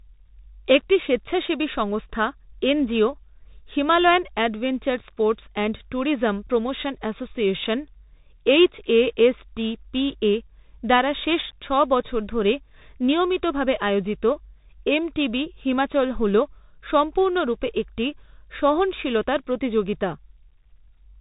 একটি স্বেচ্ছাসেবী সংস্থা NGO, Himalayan adventure sports and tourism promotion association HASTPA দ্বারা শেষ ছ'বছর ধরে নিয়মিত ভাবে আয়োজিত, এমটিবি হিমাচল হলো সম্পূর্ণরূপে একটি সহনশীলতার প্রতিযোগিতা।